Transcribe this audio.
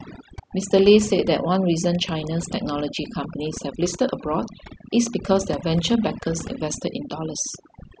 Mister Lei said that one reason China's technology companies have listed abroad is because their venture backers invested in dollars